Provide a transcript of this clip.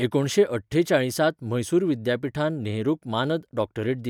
एकुणशे अठ्ठेचाळीस त म्हैसूर विद्यापीठान नेहरूक मानद डॉक्टरेट दिली.